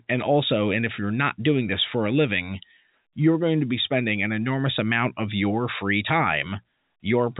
and also and if you're not doing this for a living, you're going to be spending an enormous amount of your free time, your